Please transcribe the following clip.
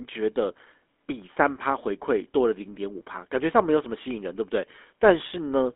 觉得。比三趴回馈多了零点五趴，感觉上没有什么吸引人，对不对？但是呢，